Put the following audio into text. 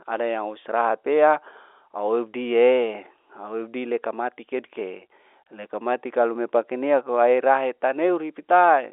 ada yang au strahat pea, au weudiee, au weuddi lekamati keduke, lekamati kalu me kupake nia kuairahae taneu ripitae,